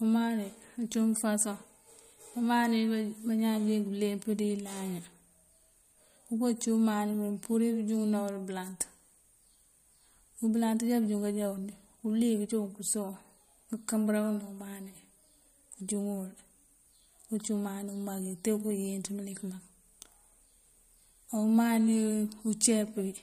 Umani acum ufásoŋ: umani uwí bañaan jeek búuleemp dí ilaña okoncí umani mëëmpurir pëënjuŋëna uwël bëëlant. Bëëlant jáabëënjuŋ káanjáwu uliyëk jooŋ kësoŋ këënkëëmbër uwël dí umani këënjúŋuwul. Këënţu umani akuba, tee okooyenţ mëlik mak. Omani uceep uwí